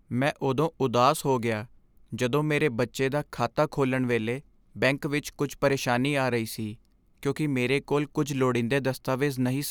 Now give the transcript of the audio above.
ਮੈਂ ਉਦੋਂ ਉਦਾਸ ਹੋ ਗਿਆ ਜਦੋਂ ਮੇਰੇ ਬੱਚੇ ਦਾ ਖਾਤਾ ਖੋਲ੍ਹਣ ਵੇਲੇ ਬੈਂਕ ਵਿੱਚ ਕੁੱਝ ਪਰੇਸ਼ਾਨੀ ਆ ਰਹੀ ਸੀ ਕਿਉਂਕਿ ਮੇਰੇ ਕੋਲ ਕੁੱਝ ਲੋੜੀਦੇ ਦਸਤਾਵੇਜ਼ ਨਹੀਂ